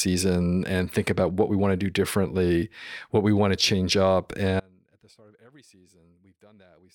season and think about what we want to do differently, what we want to change up. And